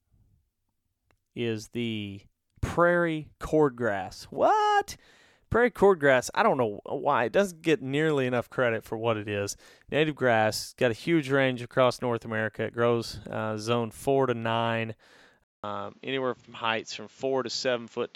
is the prairie cordgrass. What? Prairie cordgrass, I don't know why, it doesn't get nearly enough credit for what it is. Native grass, got a huge range across North America. It grows uh, zone four to nine, um, anywhere from heights from four to seven foot